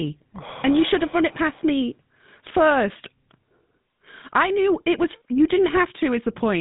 and you should have run it past me first. I knew it was, you didn't have to, is the point.